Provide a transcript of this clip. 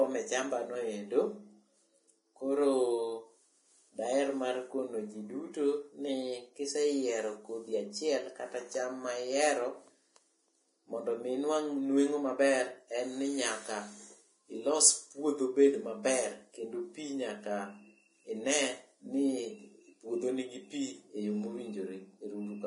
akome chambano endo. Koro daher mar kono ji duto ni kiseyiero kodhi achiel kata cham ma ihero, mondo omi inwang' nweng'o maber en ni, nyaka ilos puodho obet maber kendo pi nyaka ine ni puodho nigi pi e yo mowinjore. Ero uru